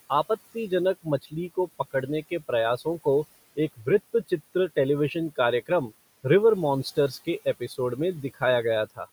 आपत्तिजनक मछली को पकड़ने के प्रयासों को एक वृत्तचित्र टेलीविज़न कार्यक्रम, रिवर मॉन्स्टर्स के एपिसोड में दिखाया गया था।